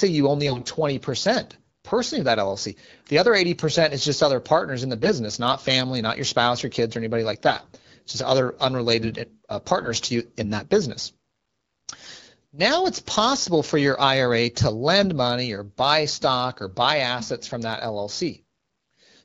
say you only own 20% personally of that LLC. The other 80% is just other partners in the business, not family, not your spouse or kids or anybody like that just other unrelated uh, partners to you in that business. Now it's possible for your IRA to lend money or buy stock or buy assets from that LLC.